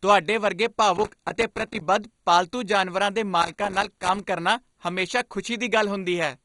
ਤੁਹਾਡੇ ਵਰਗੇ ਭਾਵੁਕ ਅਤੇ ਪ੍ਰਤੀਬੱਧ ਪਾਲਤੂ ਜਾਨਵਰਾਂ ਦੇ ਮਾਲਕਾਂ ਨਾਲ ਕੰਮ ਕਰਨਾ ਹਮੇਸ਼ਾ ਖੁਸ਼ੀ ਦੀ ਗੱਲ ਹੁੰਦੀ ਹੈ।